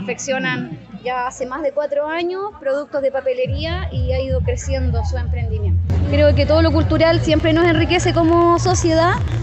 confeccionan ya hace más de cuatro años productos de papelería y ha ido creciendo su emprendimiento. Creo que todo lo cultural siempre nos enriquece como sociedad